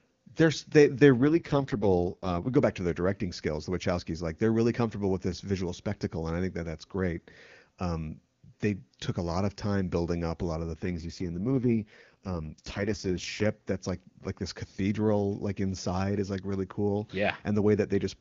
they're they, they're really comfortable. Uh, we go back to their directing skills. The Wachowskis, like they're really comfortable with this visual spectacle, and I think that that's great. Um, they took a lot of time building up a lot of the things you see in the movie um, Titus's ship that's like like this cathedral like inside is like really cool. Yeah. And the way that they just